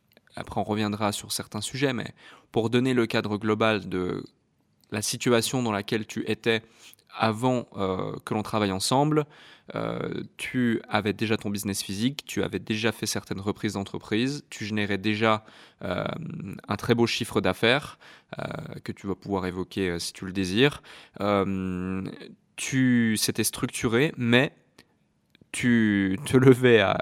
après on reviendra sur certains sujets, mais pour donner le cadre global de la situation dans laquelle tu étais avant euh, que l'on travaille ensemble, euh, tu avais déjà ton business physique, tu avais déjà fait certaines reprises d'entreprise, tu générais déjà euh, un très beau chiffre d'affaires que tu vas pouvoir évoquer si tu le désires. tu s'étais structuré, mais tu te levais à